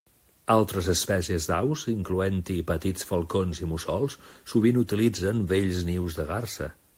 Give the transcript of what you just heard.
Altres espècies d'aus, incloent-hi petits falcons i mussols, sovint utilitzen vells nius de garsa.